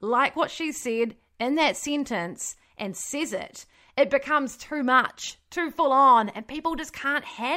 like what she said in that sentence, and says it, it becomes too much, too full on, and people just can't handle